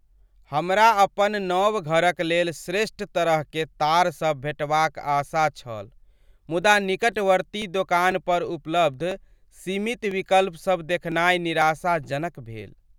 हमरा अपन नव घरक लेल श्रेष्ठ तरह के तार सभ भेटबाक आशा छल, मुदा निकटवर्ती दोकान पर उपलब्ध सीमित विकल्पसभ देखनाइ निराशाजनक भेल ।